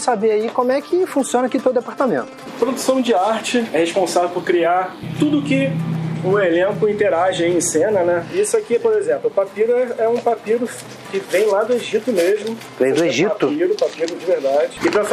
saber aí como é que funciona aqui teu departamento. Produção de arte é responsável por criar tudo que o elenco interage em cena, né? Isso aqui, por exemplo, o papiro é, é, um papiro que vem lá do Egito mesmo. Vem do Egito? Papiro, papiro de verdade. E para